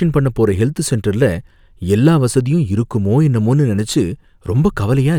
பண்ணப் போற ஹெல்த் சென்டர்ல எல்லா வசதியும் இருக்குமோ என்னமோன்னு நனைச்சு ரொம்ப கவலையா